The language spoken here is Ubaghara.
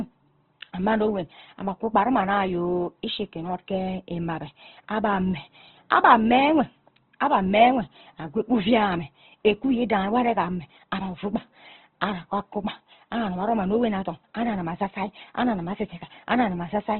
mma aruwen aba akukpa ja nna ayo ishi ke inod ke ime abe abe ame aba ame enwe aba mme enwe akwo uvie amer eku uwo idangi nwo are ame abe afu kpa anuk aku kpa annuk agima arom annuk enwe athom annuk agima asa sai annuk agima sesega annuk agima asa sai